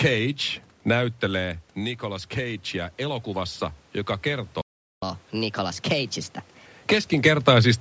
Cage – näyttelee Nicolas Cagea elokuvassa, joka kertoo Nicolas Cageista. Keskinkertaisista